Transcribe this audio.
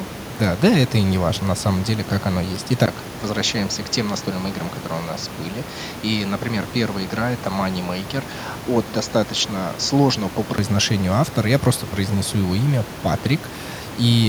Да, да, это и не важно, на самом деле, как оно есть. Итак, возвращаемся к тем настольным играм, которые у нас были. И, например, первая игра — это Money Maker от достаточно сложного по произношению автора. Я просто произнесу его имя — Патрик. И